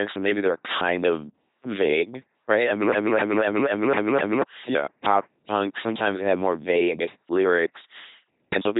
lyrics and maybe they're kind of vague, right? I mean, yeah. pop punk sometimes can have more vague lyrics. And so